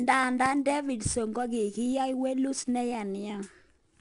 Ndadan Davidson kokinya walut neya nia.